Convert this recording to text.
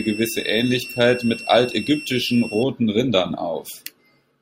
gewisse Ähnlichkeit mit altägyptischen roten Rindern auf.